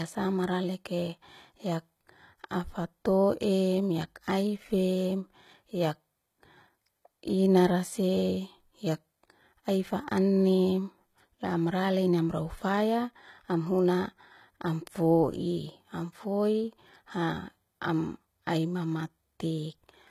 samara leke ya afatoem ya kaifem ya inara se, yak aifa anim la amrale ni amroufaya am huna am foi. Am foi haa am aimamatek.